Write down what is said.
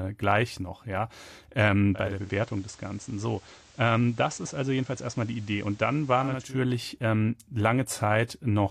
äh, gleich noch, ja, ähm, bei der Bewertung des Ganzen. So, ähm, das ist also jedenfalls erstmal die Idee. Und dann war natürlich ähm, lange Zeit noch